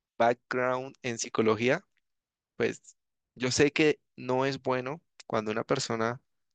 background en psicología, Pues yo sé que no es bueno cuando una persona